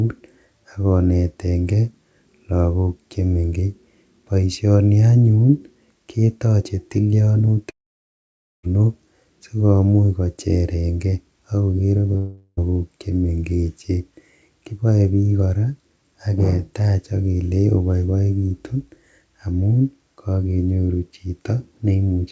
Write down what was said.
ak konetenge lagok che mengech. Boisioni anyun ketoche tilianutik choronok si komuch kocherenge ak koger agot lagok che mengechen. Kipoe pik kora ak ketach ak kelei iboiboitun amun kagenyoru chito ne imuchi